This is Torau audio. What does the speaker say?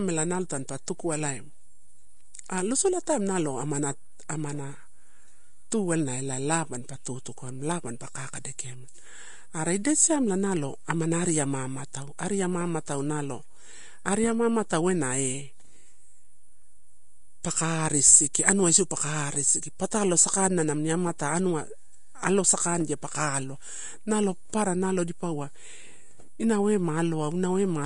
ela nalo tampu tukua elae a losola taim nalo amana, amanatu ela na ela la mampa tutukuaemani, la panpa kakade kiaemani, are ida siam nalo amana ari ama amatau, ari ama amatau nalo ari ama amatau ena e paka ari arisisiki atalo akan na amini amata anua aloskandia paka alo. Nalo papara nalo dipaua, inau ema aloau, inau ema